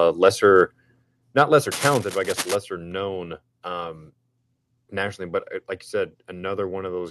lesser, not lesser talented, but I guess lesser known um, nationally. But uh, like you said, another one of those